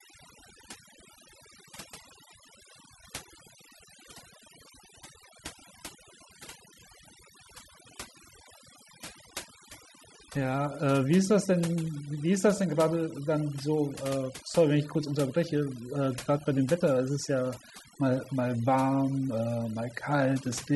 Ja, äh, wie ist das denn, wie ist das denn gerade dann so, äh, sorry, wenn ich kurz unterbreche, äh, gerade bei dem Wetter, es ist ja mal, mal warm, äh, mal kalt, es